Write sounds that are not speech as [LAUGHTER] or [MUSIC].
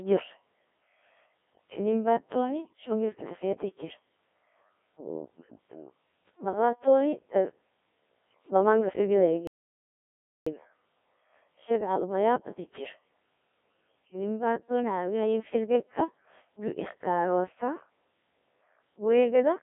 ajir inenbatoni shongirka dafya tijir [HESITATION] maratoni tar damanga firgiregina shek alaa bayadta tijer, inenbatoni arabia ein firgika jo ikhtarosa wegida